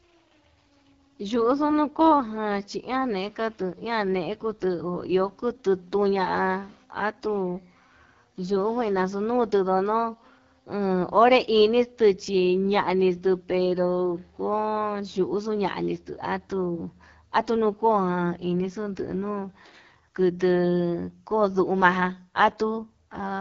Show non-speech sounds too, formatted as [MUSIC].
[NOISE] Yuxuu nokoján achi anekutu iha nekutu ho iho tutuña, atuu yujuina xuu ñuxu ndono [HESITATION] onré ini ixtuchi ñaniku, ndu pero yuxuu ñanitu atuu atunukojan indixu tunuu kutu koduma ján atuu